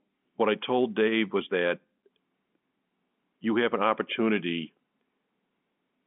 what I told Dave was that you have an opportunity